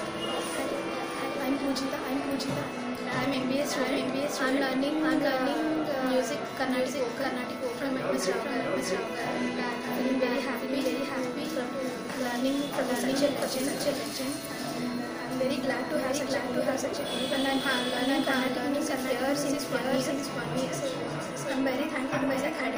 I'm poojita and I'm MBA student. I'm learning uh, music Carnatic vocal from MS Rao Garu and I'm feeling very happy to from, uh, learning from such a legend and uh, I'm very glad to have such a Guru Garu and I'm uh, learning Carnatic music here since one year. So I'm very thankful